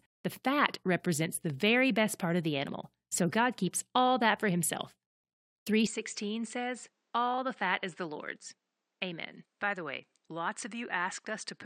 the fat represents the very best part of the animal, so God keeps all that for himself. 316 says, All the fat is the Lord's. Amen. By the way, lots of you asked us to put